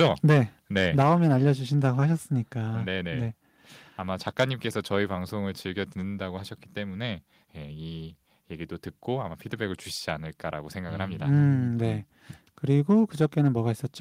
네. 네. 나오면 알려주신다고 하셨으니까. 네네. 네. 네. 아마 작가님께서 저희 방송을 즐겨 듣는다고 하셨기 때문에 예, 이 얘기도 듣고 아마 피드백을 주시지 않을까라고 생각을 합니다. 음, 네. 그리고 그저께는 뭐가 있었죠?